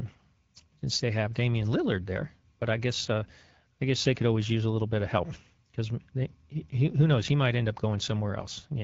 since they have Damian Lillard there. But I guess uh, I guess they could always use a little bit of help because who knows he might end up going somewhere else. You